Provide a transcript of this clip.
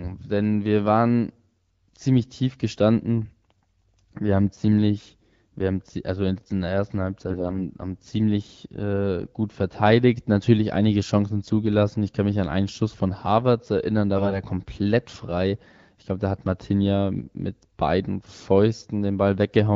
denn wir waren ziemlich tief gestanden. Wir haben ziemlich, wir haben also in der ersten Halbzeit haben, haben ziemlich äh, gut verteidigt, natürlich einige Chancen zugelassen. Ich kann mich an einen Schuss von Harvards erinnern, da war der komplett frei. Ich glaube, da hat Martinia mit beiden Fäusten den Ball weggehauen